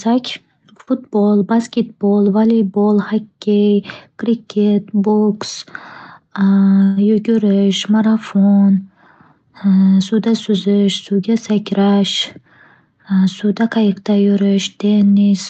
futbol, basketbol, valibol, hokkey, kriket, boks, yugurish, marafon, suvda suzish, suvga sakrash, suvda qayiqda yurish, tennis,